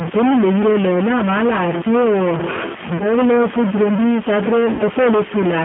vonuŋ lô yurǝ lǝǝ lɨ amaa laatie wǝǝ, ŋrǝ wǝ́ pǝ lǝ́ǝ fǝ juroŋpipirǝ sa oturu lǝ fǝ o lo fu